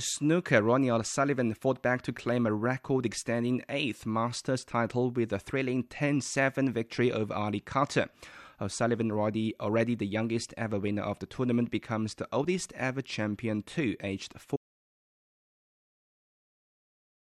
snooker, Ronnie O'Sullivan fought back to claim a record extending eighth Masters title with a thrilling 10 7 victory over Ali Carter. O'Sullivan Roddy, already the youngest ever winner of the tournament, becomes the oldest ever champion too, aged